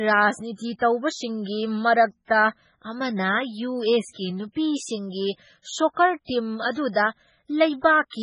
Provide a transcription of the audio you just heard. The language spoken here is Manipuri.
ꯔꯥꯖꯅꯤꯇꯤ ꯇꯧꯕꯁꯤꯡꯒꯤ ꯃꯔꯛꯇ ꯑꯃꯅ ꯌꯨ. ꯑꯦꯁ. ꯀꯤ ꯅꯨꯄꯤꯁꯤꯡꯒꯤ ꯁꯣꯛꯀꯔ ꯇꯤꯝ ꯑꯗꯨꯗ ꯂꯩꯕꯥꯛꯀꯤ